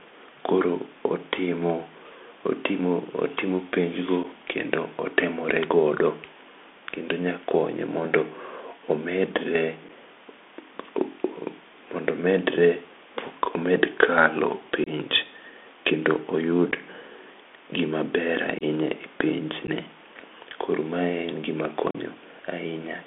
koro otimo penj go kendo otemore godo ,kendo nya konye mondo omedre mondo omed kalo penj, kendo oyud gi ma ber ahinya e penj ne. Koro mae en gi ma konyo ahinya